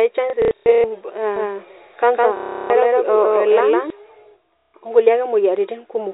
high chances peetum ee cancer e lungs o nkulie ake moyiaritin kumok.